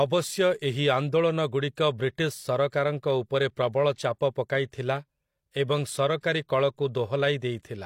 ଅବଶ୍ୟ ଏହି ଆନ୍ଦୋଳନଗୁଡ଼ିକ ବ୍ରିଟିଶ୍ ସରକାରଙ୍କ ଉପରେ ପ୍ରବଳ ଚାପ ପକାଇଥିଲା ଏବଂ ସରକାରୀ କଳକୁ ଦୋହଲାଇ ଦେଇଥିଲା ।